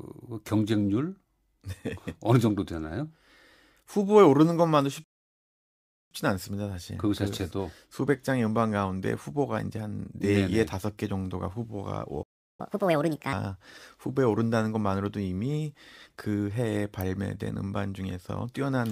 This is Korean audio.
경쟁률 네. 어느 정도 되나요? 후보에 오르는 것만도 쉽진 않습니다, 사실. 그, 그 자체도 수백 장의 음반 가운데 후보가 이제 한 네 개, 다섯 개 정도가 후보가 어, 후보에 오르니까 후보에 오른다는 것만으로도 이미 그 해에 발매된 음반 중에서 뛰어난